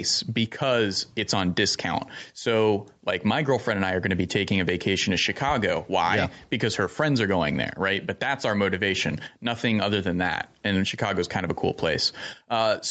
because it's on discount. So, like, my girlfriend and I are going to be taking a vacation to Chicago. Why? Yeah. Because her friends are going there, right? But that's our motivation, nothing other than that. And Chicago's kind of a cool place. Uh,